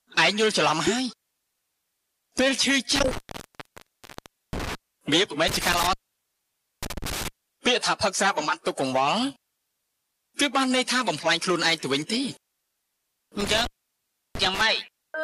ឯងយល់ច្រឡំហើយពេលឈឺចវាមិនមែពាក្យថាផឹកស្រាបំបត្តិទុកកង្វល់គឺបានន័យថាបំផ្លាញខ្លួនឯងទៅវិញទេអម៉េច